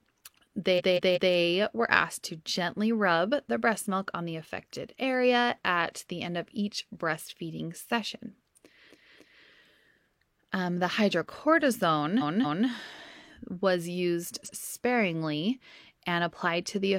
they were asked to gently rub the breast milk on the affected area at the end of each breastfeeding session. Um, the hydrocortisone was used sparingly and applied to the